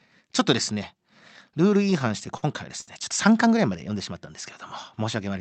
ちょっとですねルール違反して今回はですねちょっと3巻ぐらいまで読んでしまったんですけれども申し訳あり